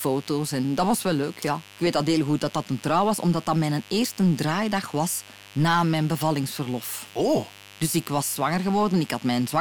foto's. En dat was wel leuk, ja. Ik weet dat heel goed dat dat een trouw was, omdat dat mijn eerste draaidag was na mijn bevallingsverlof. Oh! Dus ik was zwanger geworden, ik had mijn